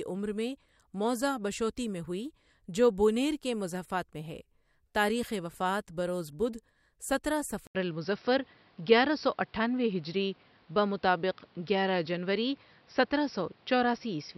عمر میں موضع بشوطی میں ہوئی جو بونیر کے مضافات میں ہے، تاریخ وفات بروز بدھ سترہ صفر المظفر گیارہ سو اٹھانوے ہجری بمطابق گیارہ جنوری سترہ سو چوراسی عیسوی